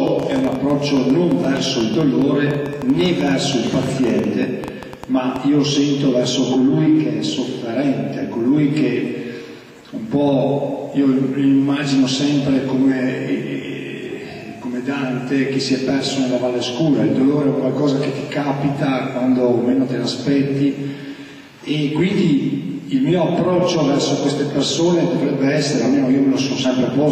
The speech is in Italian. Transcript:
è un approccio non verso il dolore né verso il paziente, ma io sento verso colui che è sofferente, colui che un po' io immagino sempre come, eh, come, Dante che si è perso nella valle scura, il dolore è qualcosa che ti capita quando meno te l'aspetti e quindi il mio approccio verso queste persone dovrebbe essere, almeno io me lo sono sempre posto